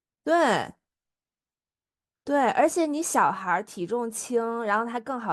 对对，而且你小孩儿体重轻，然后他更好